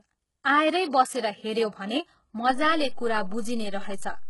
आएरै बसेर हेऱ्यो भने मजाले कुरा बुझिने रहछ,